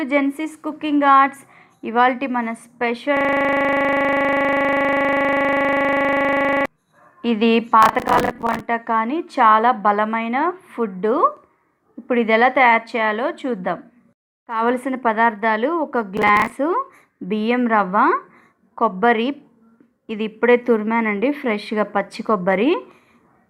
జెన్సిస్ cooking arts ఇవాళ మన special ఇది పాతకాలపు వంట కానీ చాలా బలమైన ఫుడ్ ఇప్పుడు ఇది ఎలా తయారు చేయాలో చూద్దాం కావలసిన పదార్థాలు ఒక గ్లాసు బియ్యం రవ్వ కొబ్బరి ఇది ఇప్పుడే తురిమానండి ఫ్రెష్గా పచ్చి కొబ్బరి